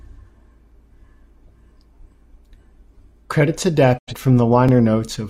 Credits adapted from the liner notes of